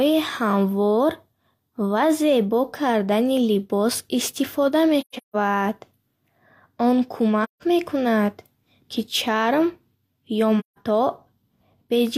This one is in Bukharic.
ҳамвор ва зебо кардани либос истифода мешавад. Он кӯмак мекунад, ки чарм ё матоъ бе